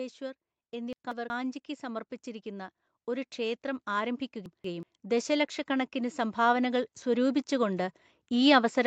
സിദ്ധേശ്വർ എന്നിവർ കാഞ്ചിയ്ക്ക് സമർപ്പിച്ചിരിക്കുന്ന ഒരു ക്ഷേത്രം ആരംഭിക്കുകയും ദശലക്ഷക്കണക്കിന് സംഭാവനകൾ സ്വരൂപിച്ചുകൊണ്ട് ഈ അവസരം